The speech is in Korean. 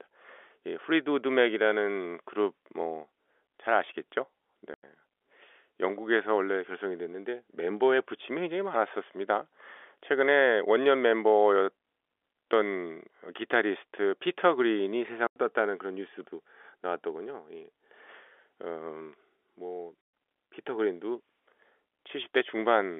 예, 플릿 우드맥이라는 그룹 뭐 잘 아시겠죠? 네. 영국에서 원래 결성이 됐는데 멤버의 부침이 굉장히 많았었습니다. 최근에 원년 멤버였던 기타리스트 피터 그린이 세상을 떴다는 그런 뉴스도 나왔더군요. 예. 음, 뭐 피터 그린도 70대 중반